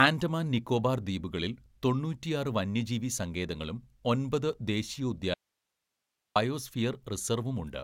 ആൻഡമാൻ നിക്കോബാർ ദ്വീപുകളിൽ തൊണ്ണൂറ്റിയാറ്‌ വന്യജീവി സങ്കേതങ്ങളും ഒൻപത് ദേശീയോദ്യാനങ്ങളും ബയോസ്ഫിയർ റിസർവും ഉണ്ട്.